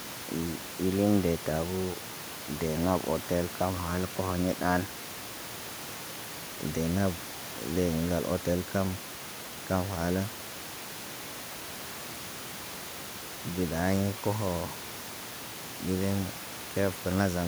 Ileŋg de taboo dee nab otel kam hal koɲe ɗal. Dee nab ŋgal otel kam, kam hala. Bida aɲ koho. Ilen kef kə nazam